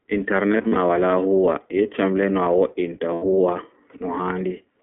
Interrnet ma wala huuwa yeccam le no a wo'inta huwa no haanɗi